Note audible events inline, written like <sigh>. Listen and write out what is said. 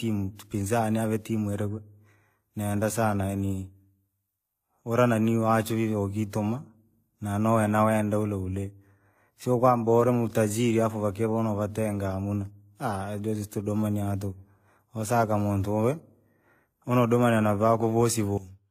mpinzani avetimu. <unintelligible> Nenda sana yaani, ula nanii wachwe vivi ukituma, na nao- nowenda uliwuli, sio kwamba uli mutajiri afu wakevo venovatenga amuna. <hesitation> ejezo tudoma na tuku, wosaka muntu uve, une udomane na vakuvosi vuu.